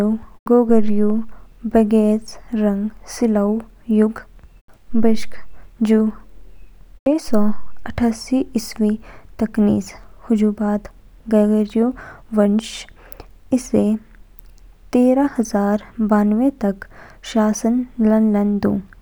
Goguryeo, Baekje रंग सिलाऊ युग बशक, जू छ सौ अडसठ ईस्वी तक निज। हजू बाद, गोर्यो राजवंश इस तेरह हजार बानवे तक शासन लानलान दू,